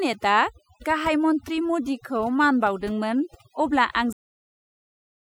सेनेटआ गाहाय मन्थ्रि मदिखौ मान बाउदोंमोन अब्ला आं रंजादोंमोन।